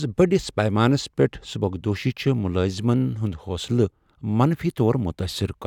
بٔڑس پیمانس پیٹھ سبکدوشی چھ ملٲزمن ہنٛد حوصلہٕ منفی طور متٲثر